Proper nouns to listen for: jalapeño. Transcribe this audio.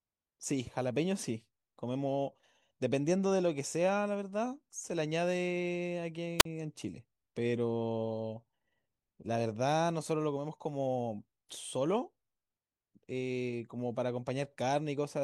Sí, jalapeño sí. Comemos, dependiendo de lo que sea, la verdad, se le añade aquí en Chile. Pero... La verdad, nosotros lo comemos como solo, eh, como para acompañar carne y cosas